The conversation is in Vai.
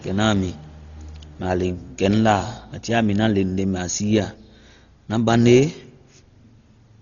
kɛ na mi. Mbɛ a leŋ kɛ ŋ la. Mbɛ tiia mina leŋleŋ mbɛ a siiya. Ŋna bande,